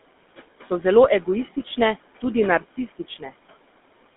So zelo egoistične, tudi narcistične.